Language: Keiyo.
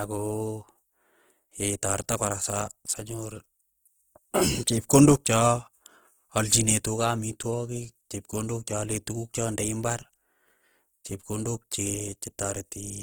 ako tareto kora sa- sanyor chepkondok cha alchine tuka amitwogik chepkondok cha ale tukuk cha ndei imbar chepkondok che chetareti